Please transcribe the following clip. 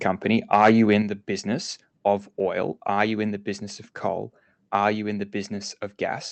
company are you in the business of oil? Are you in the business of coal? Are you in the business of gas?